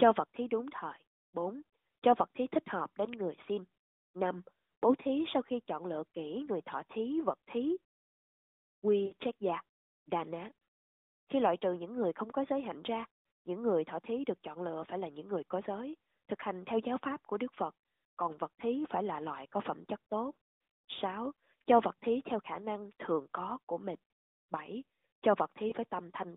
Cho vật thí đúng thời. 4. Cho vật thí thích hợp đến người xin. 5. Bố thí sau khi chọn lựa kỹ người thọ thí, vật thí. Quy trách gia, đà ná. Khi loại trừ những người không có giới hạnh ra, những người thọ thí được chọn lựa phải là những người có giới, thực hành theo giáo pháp của Đức Phật, còn vật thí phải là loại có phẩm chất tốt. 6. Cho vật thí theo khả năng thường có của mình. 7. Cho vật thí với tâm thanh